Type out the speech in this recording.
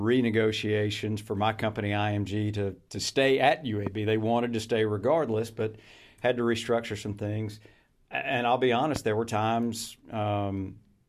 renegotiations for my company IMG to to stay at UAB. They wanted to stay regardless, but had to restructure some things. And I'll be honest, there were times um,